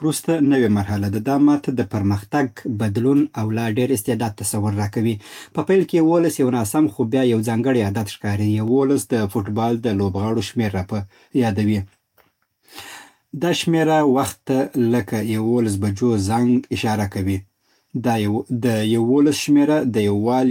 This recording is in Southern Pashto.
وروسته، نوې مرحله ده. دا ماته د پرمختګ، بدلون او لا ډېر استعداد تصور راکوي. په پيل کې یولس یو ناسم، خو بیا یو ځانګړی عدد ښکاري. یولس د فوټبال د لوبغاړو شمېر راپه یادوي. دا شمېره وخت ته، لکه د یولس بجو زنګ، اشاره کوي. دا دیولس شمېره د یووالي